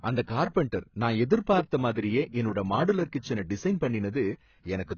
அந்த கார்பெண்டர் நான் எதிர்பாத்த மாதிரியே என்னோட மாடுலர் கிட்சன டிஸைன் பண்ணினது எனக்கு